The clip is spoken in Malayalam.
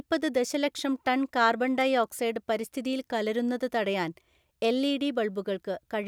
നാല്‍പത് ദശലക്ഷം ടണ്‍ കാര്‍ബണ്‍ ഡൈ ഓക്സൈഡ് പരിസ്ഥിതിയില്‍ കലരുന്നത് തടയാന്‍ എല്‍.ഇ.ഡി. ബള്‍ബുകള്‍ക്കു